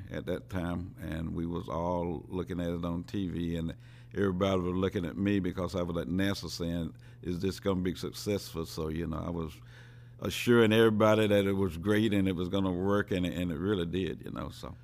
at that time, and we was all looking at it on TV, and everybody was looking at me because I was at NASA saying, is this going to be successful? So, you know, I was assuring everybody that it was great and it was going to work, and it, and it really did, you know. So,